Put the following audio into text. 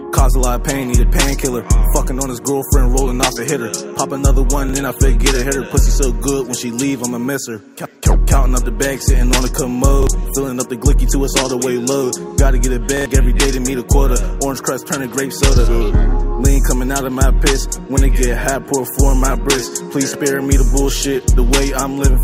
Cause a lot of pain, need a painkiller. Fucking on his girlfriend, rolling off a hitter. Pop another one, then I forget a hitter. Pussy so good when she leave, I'ma miss her. Counting up the bag, sitting on the commode. Filling up the glicky to us all the way low. Gotta get a bag every day to meet a quarter. Orange crust turning grape soda. Lean coming out of my piss. When it get hot, pour for my bricks. Please spare me the bullshit. The way I'm living